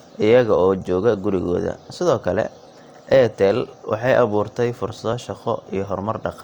oo jooga gurigooda. Sidoo kale, Airtel waxay abuurtaa fursado shaqo iyo horumar